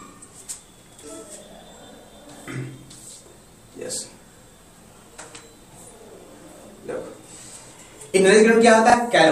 yes energy unit क्या होता है